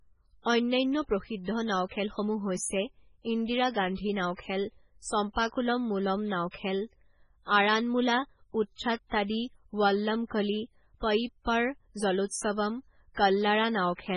অন্যান্য প্ৰসিদ্ধ নাও খেলসমূহ হৈছে ইন্দিৰা গান্ধী নাও খেল, চম্পাকুলম মুলম নাও খেল, আৰানমুলা উথ্ৰাট্টাদি ৱল্লমকলি, পয়ীপ্পড় জলোৎসৱম, কল্লাড়া নাও খেল